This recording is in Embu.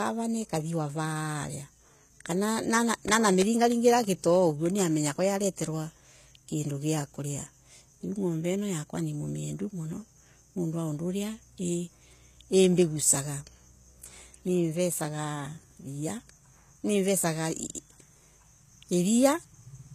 ava “Kathie wav aria namiringira gitoo uguo ikamenya kwayaleterwa kindu gia kuria riu ngombe yakwa nimiendete muno niundu wa uria imbegusaga ni ivesaga ria,